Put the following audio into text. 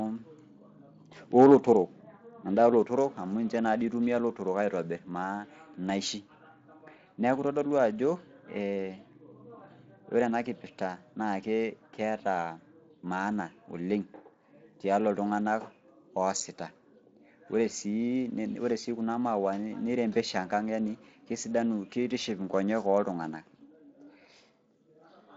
oolotorok .edaa oolotorok amu ninche naa dii itumia ilotorok aitobir naa inaishi. neeku kitodolu ajo ore ena nkipirta naa keeta maana oleng. Tialo iltunganak oosita. ore sii, Kuna maua ni rembesha e kang yani kitiship inkonyek ooltunganak.